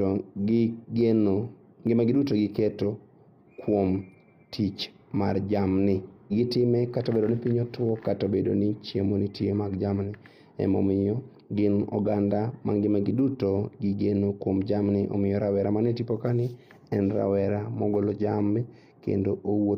gigeno, ngima gi duto giketo kuom tich mar jamni. gitime katobedo ni piny otuo katobedoni chiemo nitie mag jamni. Emomiyo gin oganda ma ngimagi duto gigeno kuom jamni, omiyo rawera mane tipo kani en rawera mogolo jamni kendo owuotho